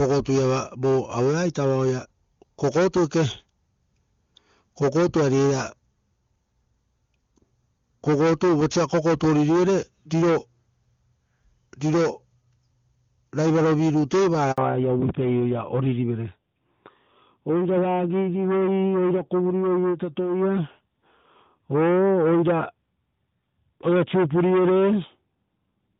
kokotuiava vo aueaita vaoia, eira kokotu. Eira kokotu eke; kokotu vosa oira oririvere, riro raiva ro vi rutuia varao oaraia ro oira oririvere oira vagi rivoi, oira kuvurivoi vetatouia o-oira rovirivere